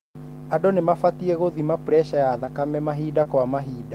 Andũ nĩmabatie gũthima puresha ya thakame mahinda kwa mahinda.